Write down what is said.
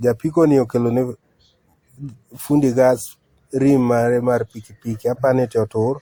ja apikoni okelo ne fundi gas rim mare mar pikipiki aparoni otur,